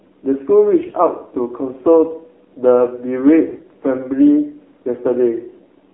the school reached out to console the bereaved families yesterday